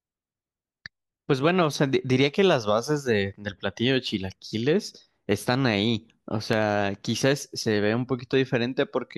Pues bueno, o sea, di- diría que las bases de- del platillo de chilaquiles están ahí. O sea, quizás se ve un poquito diferente porque